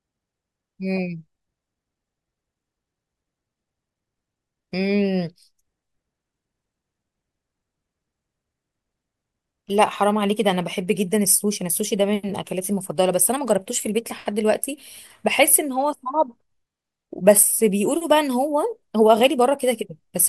امم إمم. لا حرام عليكي ده انا بحب جدا السوشي انا السوشي ده من اكلاتي المفضله بس انا ما جربتوش في البيت لحد دلوقتي بحس ان هو صعب بس بيقولوا بقى ان هو هو غالي بره كده كده بس